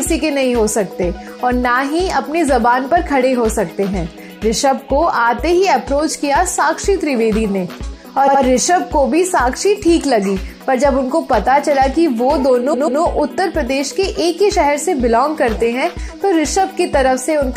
किसी के नहीं हो सकते और ना ही अपनी जबान पर खड़े हो सकते हैं ऋषभ को आते ही अप्रोच किया साक्षी त्रिवेदी ने और ऋषभ को भी साक्षी ठीक लगी पर जब उनको पता चला कि वो दोनों उत्तर प्रदेश के एक ही शहर से बिलोंग करते हैं तो ऋषभ की तरफ से उनका